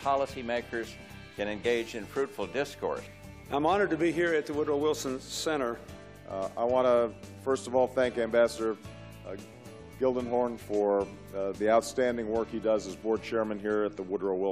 policymakers can engage in fruitful discourse. I'm honored to be here at the Woodrow Wilson Center. Uh, I want to, first of all, thank Ambassador uh, Gildenhorn for uh, the outstanding work he does as board chairman here at the Woodrow